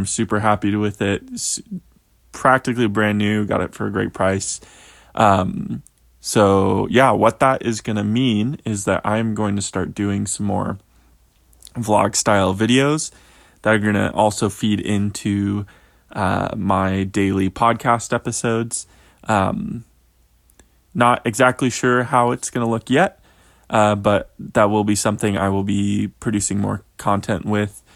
I'm super happy with it. It's practically brand new. Got it for a great price. Um, so yeah, what that is going to mean is that I'm going to start doing some more vlog style videos that are going to also feed into uh, my daily podcast episodes. Um, not exactly sure how it's going to look yet, uh, but that will be something I will be producing more content with